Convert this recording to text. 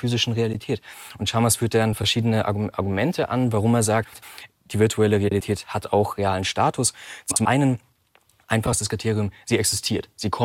physischen Realität. Und Schamas führt dann verschiedene Argumente an, warum er sagt, die virtuelle Realität hat auch realen Status. Zum einen einfachstes Kriterium, sie existiert. Sie kommt